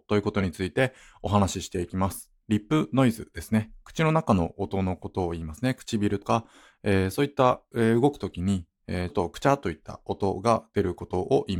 ということについてお話ししていきます。リップノイズですね。口の中の音のことを言いますね。唇とか、えー、そういった、えー、動くときに、えー、っとくちゃといった音が出ることを言い